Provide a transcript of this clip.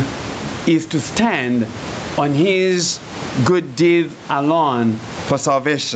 is to stand on his good deeds alone for salvation.